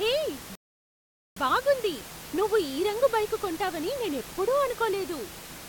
హే, బాగుంది! నువ్వు ఈ రంగు బైక్ కొంటావని నేనెప్పుడూ అనుకోలేదు.